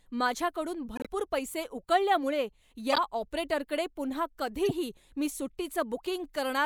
माझ्याकडून भरपूर पैसे उकळल्यामुळे या ऑपरेटरकडे पुन्हा कधीही मी सुट्टीचं बुकिंग करणार